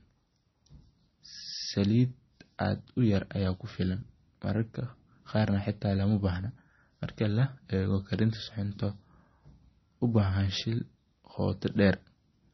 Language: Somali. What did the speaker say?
saliit aad u yar aya kufiilan, markarka gaar hata lomabahno, marka laego karinta cunto ubahan shiil goota deer.